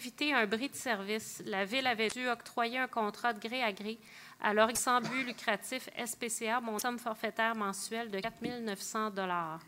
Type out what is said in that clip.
d'éviter un bris de service, la ville avait dû octroyer un contrat de gré à gré à sans but lucratif SPCA Mon somme forfaitaire mensuelle de 4 900